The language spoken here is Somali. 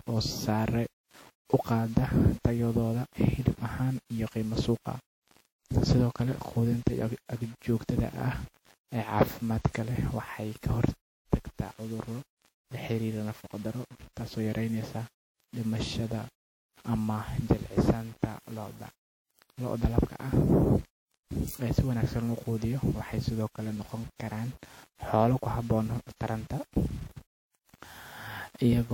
oo sare u qaadda tayadooda hilib ahaan iyo qiimaha suuqa. Sidoo kale, quudinta joogtada ah ee caafimaadka leh waxay ka hortagtaa cudurrada la xiriira nafaqo darro, taasoo yareynaysa dhimashada ama jilicsanaanta lo’da. Lo’da labka ah ee si wanaagsan loo quudiyo waxay sidoo kale noqon karaan xoolo ku habboon taranta, iyagoo